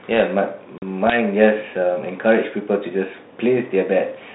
yea mine mine just err encourage people to just place their bets